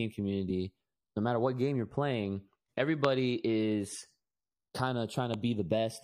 game community no matter what game you're playing everybody is kind of trying to be the best